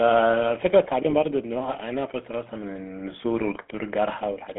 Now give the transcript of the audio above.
فكرة التعليم برضو ان هو انا في راسها من النسور والكتور الجارحة والحاجات